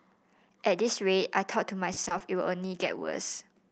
at this rate I thought to myself it will only get worse